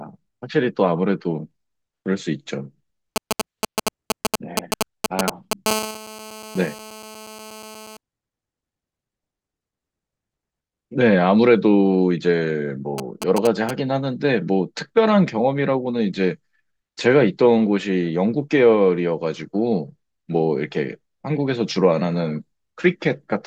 확실히 또 아무래도 그럴 수 있죠. 네. 아유, 네. 네, 아무래도 이제 뭐 여러 가지 하긴 하는데 뭐 특별한 경험이라고는 이제 제가 있던 곳이 영국 계열이어가지고 뭐 이렇게 한국에서 주로 안 하는 크리켓 같은